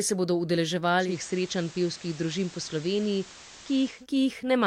se bodo udeleževali različnih srečanj pevskih družin po Sloveniji, ki jih ne